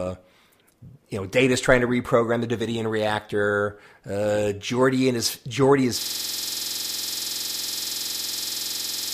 you know, Data's trying to reprogram the Devidian reactor. Uh, and his Geordi is